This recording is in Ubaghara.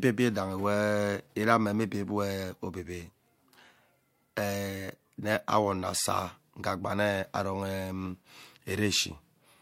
ibib yidahi wee irame mme ibib wee ubivi ee mee awo ono asaa nghee, agbana avon ereshi